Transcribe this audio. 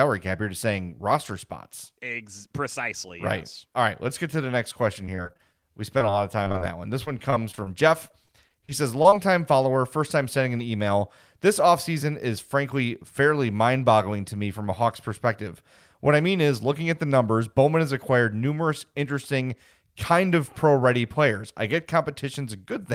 salary cap. You're just saying roster spots. Ex- precisely. Right. Yes. All right. Let's get to the next question here. We spent a lot of time on that one. This one comes from Jeff. He says, longtime follower, first time sending an email. This offseason is frankly fairly mind boggling to me from a Hawks perspective. What I mean is, looking at the numbers, Bowman has acquired numerous interesting, kind of pro ready players. I get competition's a good